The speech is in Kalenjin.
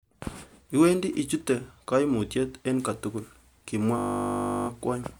'Iwendi ichute koimutiet en kotugul,'' Kimwo kwony.